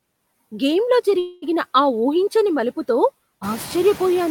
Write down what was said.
గేమ్లో జరిగిన ఆ ఊహించని మలుపుతో ఆశ్చర్యపోయాను.